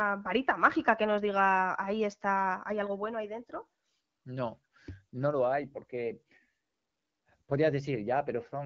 varita mágica que nos diga ahí está, hay algo bueno ahí dentro? No, no lo hay porque podrías decir, ya, pero Fran,